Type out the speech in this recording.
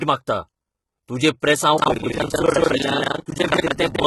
मागता! तुजें प्रेसांव पयलींच्यानच चड आशिल्ल्यान तुजेखातीर तें